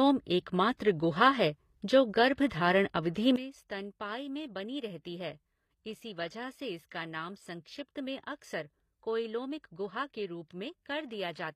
एकमात्र गुहा है जो गर्भधारण अवधि में स्तनपायी में बनी रहती है, इसी वजह से इसका नाम संक्षिप्त में अक्सर कोईलोमिक गुहा के रूप में कर दिया जाता